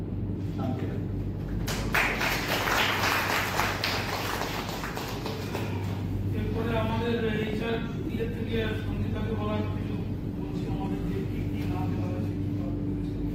শান্তি থাকবে আমাদের এইচআর ইয়ে থেকে সঙ্গীতাকে বলা